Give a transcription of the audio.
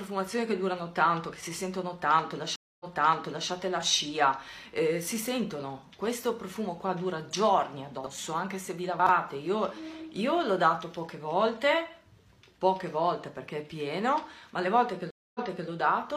profumazioni che durano tanto, che si sentono tanto, lasciate la scia, eh, si sentono. Questo profumo qua dura giorni addosso, anche se vi lavate. Io, io l'ho dato poche volte, poche volte perché è pieno, ma le volte che l'ho dato